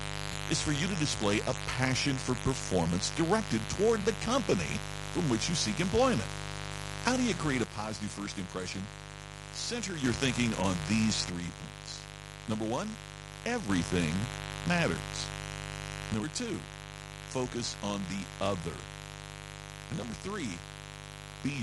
is for you to display a passion for performance directed toward the company from which you seek employment. How do you create a positive first impression? Center your thinking on these three points. Number one, everything matters. Number two, focus on the other. And number three, be your